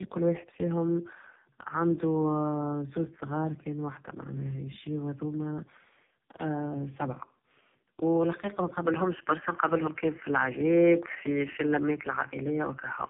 كل واحد فيهم عندو زوج صغار كان وحدة معناها يجيو هدوما سبعة و لحقيقة منقابلهمش برشا نقابلهم كان فلعياد في اللمات العائلية و اكاهو